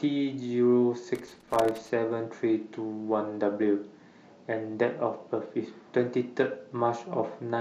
T Zero six five seven three two one W and Date of birth IS twenty Third March of